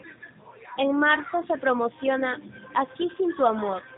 En marzo se promociona "Aquí sin tu amor"